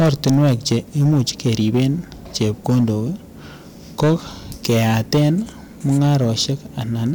ortinwek Che Imuch keriben chepkondok ii ko keaten mungarosiek anan